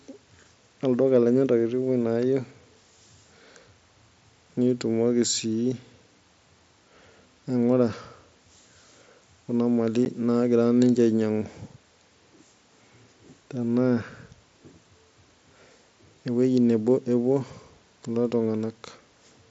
olduka lenye ntokitin naayieu netumoki sii kuna mali naagira ainyiang'u tenaa ewuei nebo epuo kulo tung'anak.